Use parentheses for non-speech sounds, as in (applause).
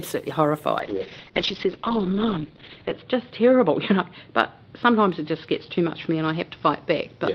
absolutely horrified, yeah. and she says, "Oh, mum, it's just terrible," (laughs) you know. But sometimes it just gets too much for me and I have to fight back. But yeah.